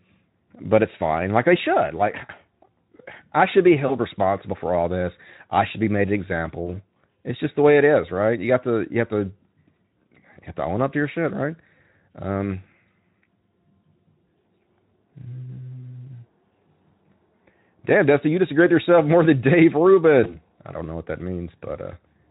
But it's fine. Like, they should. Like, I should be held responsible for all this. I should be made an example. It's just the way it is, right? You got to, you have to, you have to own up to your shit, right? Um, Damn, Dusty, you disagree with yourself more than Dave Rubin. I don't know what that means, but uh,